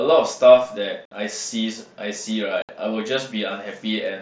lot of stuff that I see I see right I would just be unhappy and